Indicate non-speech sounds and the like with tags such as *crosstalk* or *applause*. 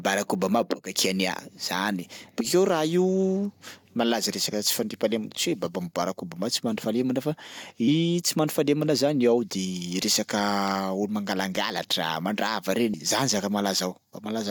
Barak Obama boaka Kenia zany. Bakeo raha io malaza resaka tsy fahandriam-pahalemana tsy hoe baban'i Barak Obama tsy mandry fahalemana fa *hesitation* tsy mandry fahalemana zany ao de resaka olo mangalangalatra, mandrava reny, zany zaka malaza ao, mba malaza